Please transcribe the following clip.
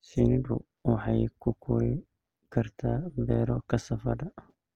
Shinnidu waxay ku kori kartaa beero kasaafada.